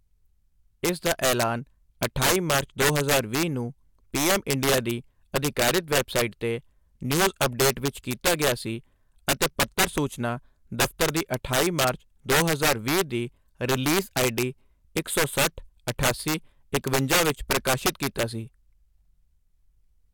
ਇਸ ਦਾ ਐਲਾਨ ਅਠਾਈ ਮਾਰਚ, ਦੋ ਹਜ਼ਾਰ ਵੀਹ ਨੂੰ ਪੀਐੱਮਇੰਡੀਆ ਦੀ ਅਧਿਕਾਰਿਤ ਵੈੱਬਸਾਈਟ ਤੇ ਨਿਊਜ਼ ਅੱਪਡੇਟ ਵਿੱਚ ਕੀਤਾ ਗਿਆ ਸੀ ਅਤੇ ਪੱਤਰ ਸੂਚਨਾ ਦਫ਼ਤਰ ਦੀ ਅਠਾਈ ਮਾਰਚ, ਦੋ ਹਜ਼ਾਰ ਵੀਹ ਦੀ ਰਿਲੀਜ਼ ਆਈਡੀ ਇੱਕ ਸੌ ਸੱਠ, ਅਠਾਸੀ, ਇਕਵੰਜਾ ਵਿੱਚ ਪ੍ਰਕਾਸ਼ਿਤ ਕੀਤਾ ਸੀ।